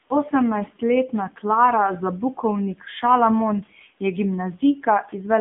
Osemnajstletna Klara Zabukovnik Šalamon je gimnazijka iz